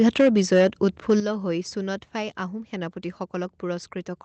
শৰাইঘাটৰ বিজয়ত উৎফুল্ল হৈ চুন্যৎফাই আহোম সেনাপতিসকলক মই পুৰস্কৃত